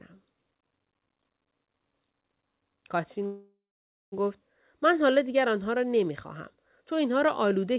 کاترین گفت من حالا دیگر آنها را نمیخواهم تو اینها را آلوده